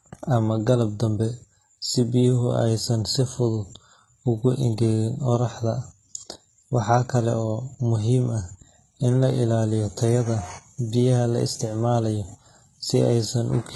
ama galab dambe, si biyuhu aysan si fudud ugu engegin qoraxda. Waxaa kale oo muhiim ah in la ilaaliyo tayada biyaha la isticmaalayo si aysan u